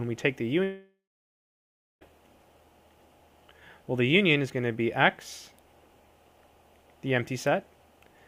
we take the union. Well, the union is going to be X, the empty set,